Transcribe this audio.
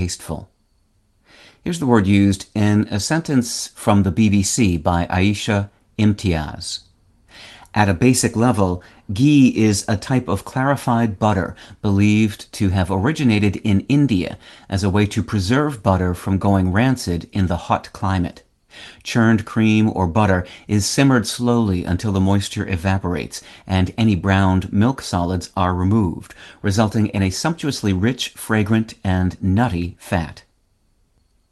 distasteful. Here's the word used in a sentence from the BBC by Aysha Imtiaz. At a basic level, ghee is a type of clarified butter believed to have originated in India as a way to preserve butter from going rancid in the hot climate. Churned cream or butter is simmered slowly until the moisture evaporates and any browned milk solids are removed, resulting in a sumptuously rich, fragrant, and nutty fat